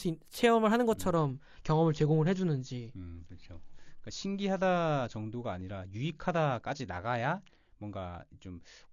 수 체험을 하는 것처럼 경험을 제공을 해 주는지. 그렇죠. 그러니까 신기하다 정도가 아니라 유익하다까지 나가야 뭔가 좀